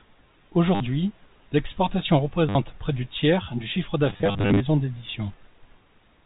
Aujourd’hui, l’exportation représente près du tiers du chiffre d’affaires de la maison d'édition.